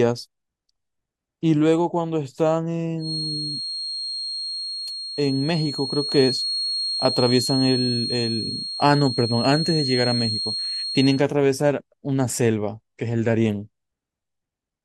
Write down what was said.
días. Y luego cuando están en en México, creo que es, atraviesan el, el... Ah, no, perdón, antes de llegar a México, tienen que atravesar una selva, que es el Darién.